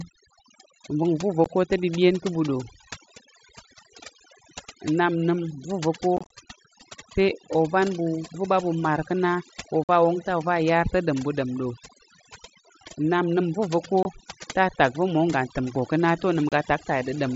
va̱ uza̱ ko te byebyen ká̱ ɓu ɗo? Nnnap nnəm va̱ uza̱ ko te ovan ɓu va̱ ɓu ɓa ɓu mar ka̱ ka̱ no a yar te ɗom ɓu ɗom ɗo? Nnap nnəm va̱ uza̱ ko te a tak va̱ mmawo ka̱ go təm ka̱ na te onəm ga tak ta ɗəɗom